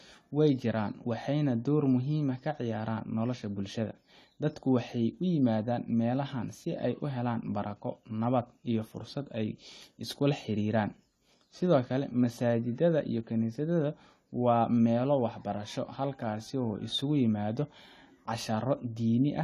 way jiraan, waxayna door muhiim ah ka ciyaaraan nolosha bulshada. Dadku waxay u yimaadaan meelahan si ay u helaan barako, nabad, iyo fursad ay iskula xiriiraan. Sidoo kale, masaajidda iyo kaniisadada waa meelo waxbarasho, halkaasoo la isugu yimaado casharro diini ah